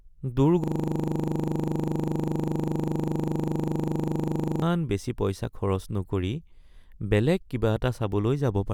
দুৰ্গটো ইমান বেছি পইচা খৰচ নকৰি বেলেগ কিবা এটা চাবলৈ যাব